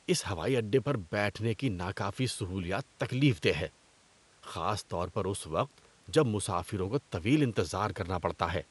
اس ہوائی اڈے پر بیٹھنے کی ناکافی سہولیات تکلیف دہ ہے، خاص طور پر اس وقت جب مسافروں کو طویل انتظار کرنا پڑتا ہے۔